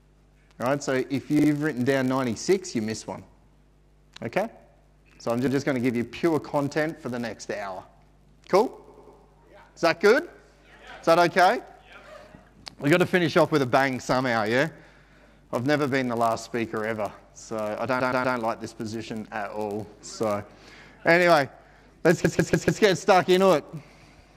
All right, so if you've written down 96, you miss one, okay? So I'm just going to give you pure content for the next hour. Cool? Is that good? Is that okay? We've got to finish off with a bang somehow, yeah? I've never been the last speaker ever, so I don't like this position at all. So, anyway, let's get stuck into it.